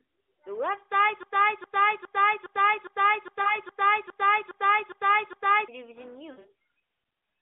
The web site television news.